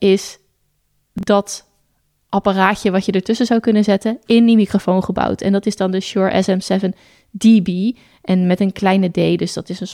is dat apparaatje wat je ertussen zou kunnen zetten, in die microfoon gebouwd. En dat is dan de Shure SM7 dB. En met een kleine D, dus dat is een